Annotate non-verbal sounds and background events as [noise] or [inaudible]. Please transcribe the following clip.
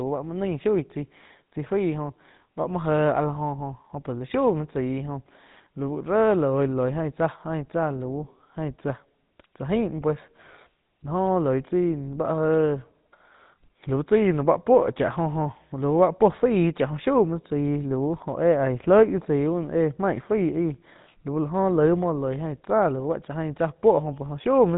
lau bá muo naih shoi tsai jóh báh muo jéh áh lá njo oh pues la shau muo tsaí oh lauh ré loih la loih ain tsáh ain tsáh lau ain tsáh cha ain pues [noise] la oh loig cháih bá éh lau chaí noh bá puo chá jo-jo lau bá puo faí cha oh shou muotsái lau jo éh aih loih gi tsia bá éh main faí aih lau la oh lai muo la loi ain tsáh bá cha ain tsá puo oh shau muo